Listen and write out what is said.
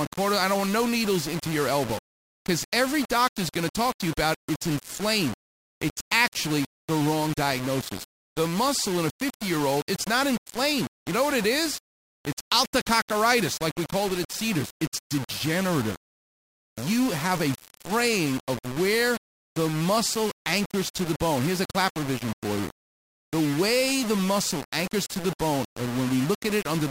want cortisone. I don't want no needles into your elbow. Because every doctor is going to talk to you about it's inflamed. It's actually the wrong diagnosis. The muscle in a 50 year old, it's not inflamed. You know what it is? It's altacocaritis, like we called it at Cedars. It's degenerative. You have a fraying of where the muscle anchors to the bone. Here's a Klapper vision for you the way the muscle anchors to the bone, uh, when we look at it under